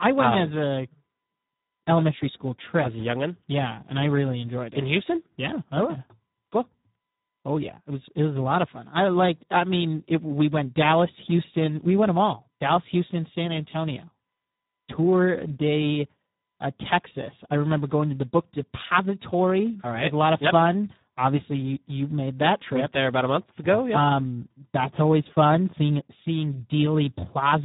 I went um, as a uh, elementary school trip as a youngin. Yeah, and I really enjoyed it in Houston. Yeah, oh, oh yeah. Oh yeah, it was it was a lot of fun. I liked. I mean, it, we went Dallas, Houston. We went them all. Dallas, Houston, San Antonio. Tour day, uh, Texas. I remember going to the book depository. All right, it was a lot of yep. fun. Obviously, you, you made that trip. Went there about a month ago. Yeah. Um, that's always fun. Seeing seeing Dealey Plaza,